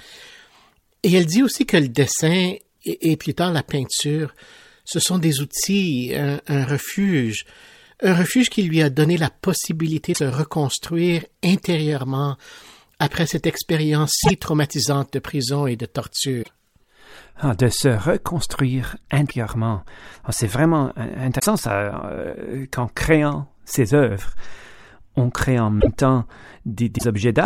Et elle dit aussi que le dessin et, plus tard la peinture, ce sont des outils, un refuge, un refuge qui lui a donné la possibilité reconstruire intérieurement, après cette expérience si traumatisante de prison et de torture. Ah, de se reconstruire intérieurement. Ah, c'est vraiment euh, intéressant ça, euh, qu'en créant ces œuvres, on crée en même temps des, objets